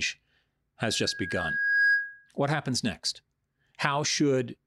has just begun. What happens next? How should